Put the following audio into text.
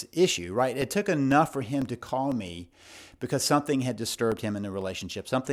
issue, right? It took enough for him to call me because something had disturbed him in the relationship, something